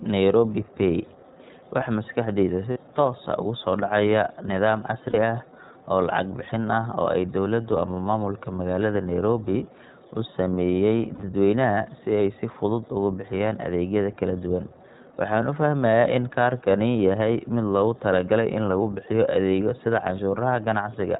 Nairobi Pay, waxa maskaxdayda si toos ah ugu soo dhacaya nidaam casri ah oo lacag bixin ah oo ay dowladdu ama maamulka magaalada Nairobi u sameeyay dadweynaha si ay si fudud ugu bixiyaan adeegyada kala duwan. Waxaan u fahmayaa in kaarkani yahay mid loogu talagalay in lagu bixiyo adeegyo sida canshuuraha ganacsiga,